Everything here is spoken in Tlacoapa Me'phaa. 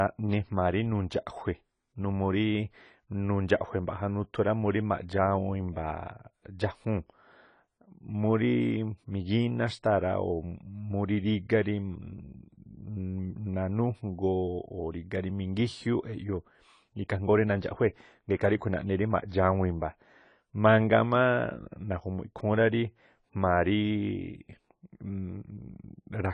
naꞌni jma̱ rí nudxaꞌjue̱ numuu rí nudxaꞌjue̱ mbaꞌja nuthu rá, murí ma̱ꞌdxwuun i̱mba̱a̱ dxájúu̱n, murí migíná xtáaꞌ rá, murí rigá rí nanújgoo o̱ rígá rí mingíjiuuꞌ eꞌyoo̱ ikhaa jngóó rí nandxaꞌjuée̱, ngaa̱ ikhaa ríꞌkhui̱ naꞌni rí ma̱ꞌdxawuun i̱mba̱a. Mangaa má naju̱mu̱ꞌ ikhúún rá rí jma̱a ríí